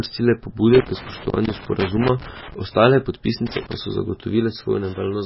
vrstile pobude k spoštovanju sporazuma, ostale podpisnice pa so zagotovile svojo nadaljnjo